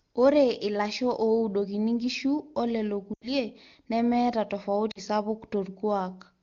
ore ilasho ooudokini inkishu olelo kulie nemeeta tofauti spuk torkuaak